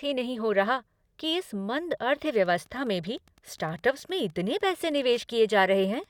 ही नहीं हो रहा कि इस मंद अर्थव्यवस्था में भी स्टार्टअप्स में इतने पैसे निवेश किए जा रहे हैं।